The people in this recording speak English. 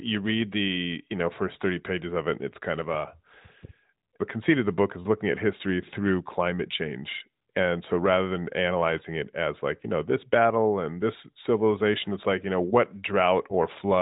you read the you know first 30 pages of it it's kind of a the conceit of the book is looking at history through climate change and so rather than analyzing it as like, you know, this battle and this civilization, it's like, you know, what drought or flood